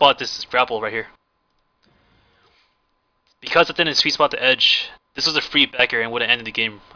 spot this grapple right here. Because it didn't sweet spot the edge, this was a free backer and would have ended the game